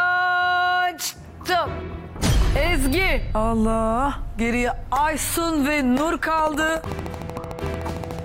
Açtım. Ezgi. Allah. Geriye Aysun ve Nur kaldı.